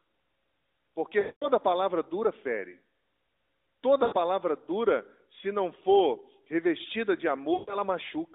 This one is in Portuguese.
Porque toda palavra dura fere. Toda palavra dura, se não for revestida de amor, ela machuca.